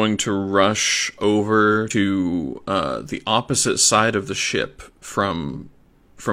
to rush over to uh, the opposite side of the ship from from